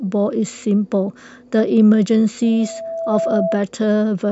ball is simple the emergence of A better